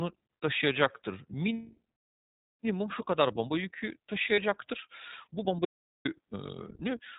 taşıyacaktır. Min minimum şu kadar bomba yükü taşıyacaktır. Bu bomba yükünü